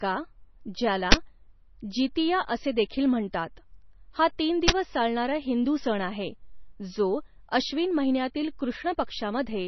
ज्याला जितिया असे देखील म्हणतात, हा तीन दिवस चालणारा हिंदू सण आहे, जो अश्विन महिन्यातील कृष्ण पक्षामध्ये